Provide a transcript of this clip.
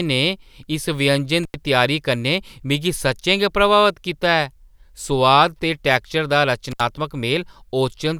ने इस व्यंजन त्यारी कन्नै मिगी सच्चें गै प्रभावत कीता ऐ; सोआद ते टैक्सचर दा रचनात्मक मेल ओचन